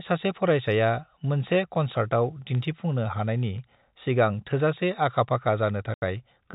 सासे फरायसाया मोनसे कन्सार्टाव दिन्थफुंनो हानायनि सिगां थोजासे आखा-फाखा जानो थाखाय